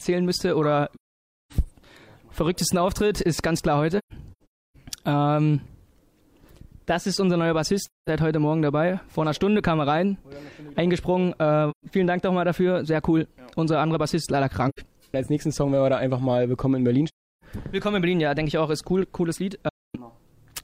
erzählen müsste oder verrücktesten Auftritt, ist ganz klar heute. Ähm, das ist unser neuer Bassist, seit heute Morgen dabei. Vor einer Stunde kam er rein, eingesprungen. Äh, vielen Dank nochmal dafür, sehr cool. Unser anderer Bassist leider krank. Als nächsten Song werden wir da einfach mal Willkommen in Berlin Willkommen in Berlin, ja, denke ich auch, ist cool, cooles Lied. genau.